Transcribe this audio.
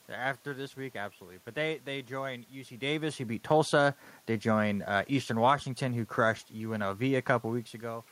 After this week, absolutely. But they they join UC Davis, who beat Tulsa. They join uh, Eastern Washington, who crushed UNLV a couple weeks ago.